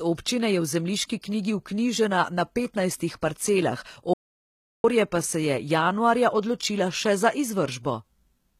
občine je v zemljiški knjigi vknjižena na petnajstih parcelah, Zagorje pa se je januarja odločila še za izvršbo.